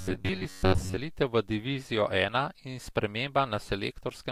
Sledili sta selitev v divizijo I in sprememba na selektorskem